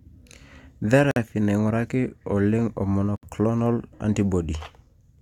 therapy nainguraki oleng o monoclonal antibody(rituximab)